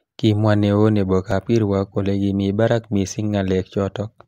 Kimwa neo nebo kab kirwok kole kimi barak missing ngalek chotok.